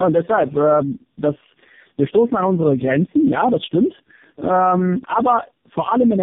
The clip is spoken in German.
Und deshalb, äh, das, wir stoßen an unsere Grenzen, ja, das stimmt. Ähm, aber vor allem in der